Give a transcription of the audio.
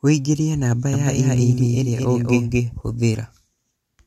ũingĩrie namba ya e-mail ĩrĩa ũngĩhũthĩra